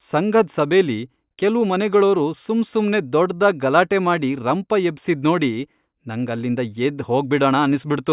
ಸಂಘದ್ ಸಭೆಲಿ ಕೆಲ್ವು ಮನೆಗಳೋರು ಸುಮ್ಸುಮ್ನೆ ದೊಡ್ದಾಗ್ ಗಲಾಟೆ ಮಾಡಿ ರಂಪ ಎಬ್ಸಿದ್ ನೋಡಿ ನಂಗ್ ಅಲ್ಲಿಂದ ಎದ್ದ್ ಹೋಗ್ಬಿಡಣ ಅನ್ಸ್ಬಿಡ್ತು.